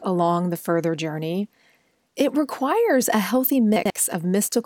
along the further journey, it requires a healthy mix of mystical